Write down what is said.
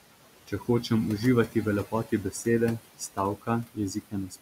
Če hočem uživati v lepoti besede, stavka, jezika na